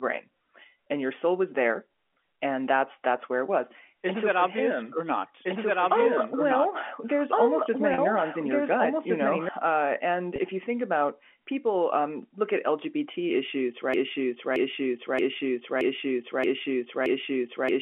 brain. And your soul was there. And that's that's where it was. Isn't so that obvious him, or not? Um, well, there's almost as many neurons in your gut, you know. Uh, and if you think about people, um, look at LGBT issues, right?